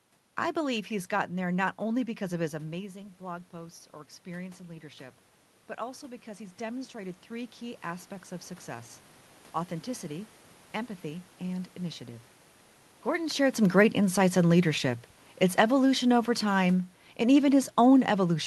I believe he's gotten there not only because of his amazing blog posts or experience in leadership, but also because he's demonstrated three key aspects of success authenticity, empathy, and initiative. Gordon shared some great insights on leadership, its evolution over time, and even his own evolution